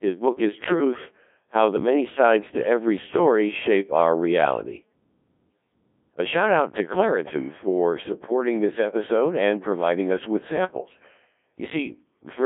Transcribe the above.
His book is Truth How the Many Sides to Every Story Shape Our Reality. A shout out to Claritin for supporting this episode and providing us with samples. You see, for